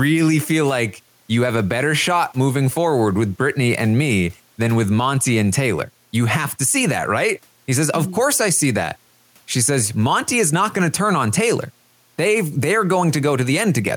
really feel like you have a better shot moving forward with Brittany and me than with Monty and Taylor. You have to see that, right? He says, Of mm-hmm. course I see that. She says, Monty is not going to turn on Taylor. They've, they're going to go to the end together.